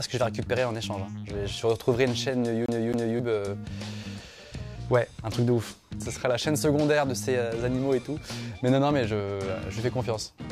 ce que je vais récupérer en échange. Hein. Je, retrouverai une chaîne YouTube. Euh, ouais, un truc de ouf. Ce sera la chaîne secondaire de ces animaux et tout. Mais non, non, mais je lui fais confiance.